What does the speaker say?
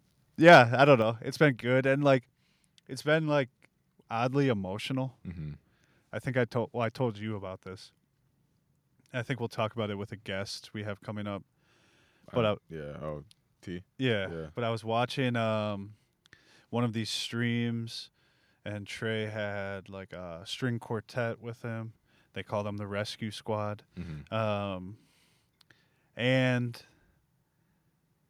yeah, I don't know. It's been good. And like, it's been like oddly emotional. Mm-hmm. I think I told well I told you about this. I think we'll talk about it with a guest we have coming up. Uh, but I, yeah, oh T. Yeah, yeah, but I was watching um one of these streams, and Trey had like a string quartet with him. They called them the Rescue Squad, mm-hmm. um, and